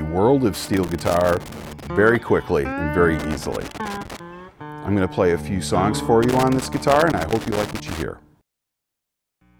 world of steel guitar very quickly and very easily. I'm going to play a few songs for you on this guitar, and I hope you like what you hear.